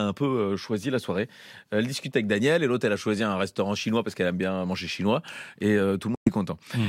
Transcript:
un peu euh, choisi la soirée. Euh, elle discute avec Daniel et l'autre, elle a choisi un restaurant chinois parce qu'elle aime bien manger chinois et euh, tout le content. Mmh.